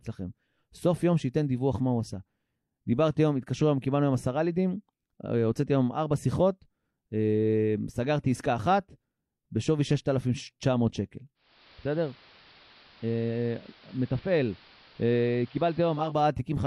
אצלכם, סוף יום שייתן דיווח מה הוא עשה. דיברתי היום, התקשרו היום, קיבלנו היום עשרה לידים, אה, הוצאתי היום ארבע שיחות, אה, סגרתי עסקה אחת בשווי 6,900 שקל, בסדר? אה, מתפעל, קיבלתי היום ארבעה תיקים